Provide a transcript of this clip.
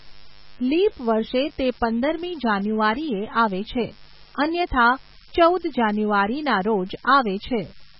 Leap વર્ષે તે પંદરમી જાન્યુઆરીએ આવે છે, અન્યથા ચૌદ જાન્યુઆરીના રોજ આવે છે.